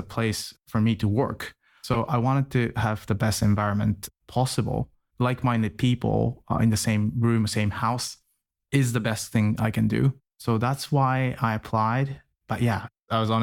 place for me to work. So I wanted to have the best environment possible, like minded people uh, in the same room, same house, is the best thing I can do. So that's why I applied. But yeah, I was